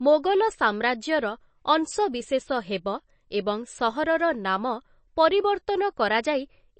ମୋଗଲ ସାମ୍ରାଜ୍ୟର ଅଂଶବିଶେଷ ହେବ ଏବଂ ସହରର ନାମ ପରିବର୍ତ୍ତନ କରାଯାଇ